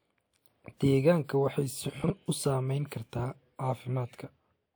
deegaanka waxay si xun u saameyn kartaa caafimaadka